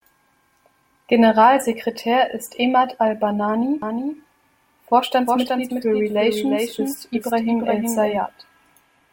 Generalsekretär ist Emad Al-Banani; Vorstandsmitglied für „Relations“ ist Ibrahim El-Zayat.